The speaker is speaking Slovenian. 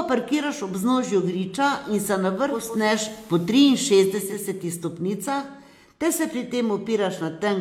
parkiraš ob vznožju griča in se na vrh povzpneš po triinšestdesetih stopnicah ter se pri tem opiraš na